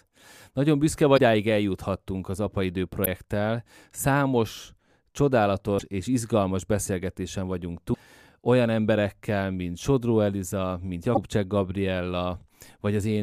Nagyon büszke vagyok, idáig eljuthattunk az Apa Idő projekttel. Számos csodálatos és izgalmas beszélgetésen vagyunk olyan emberekkel, mint Sodró Eliza, mint Jakub Cseh Gabriella, vagy az